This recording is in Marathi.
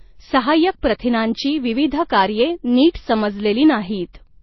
सहाय्यक प्रथिनांची विविध कार्ये नीट समजलेली नाहीत.